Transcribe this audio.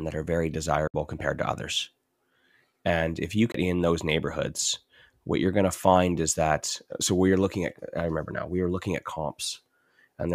that are very desirable compared to others. And if you can in those neighborhoods, what you're going to find is that so we are looking at I remember now we were looking at comps and they're